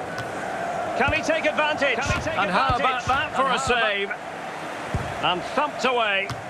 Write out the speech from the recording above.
Can he take advantage? And how about that for a save? And thumped away.